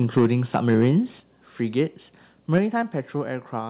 including submarines frigates maritime patrol aircraft